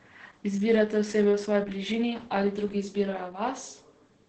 Izbirate osebe v svoji bližini ali drugi izbirajo vas?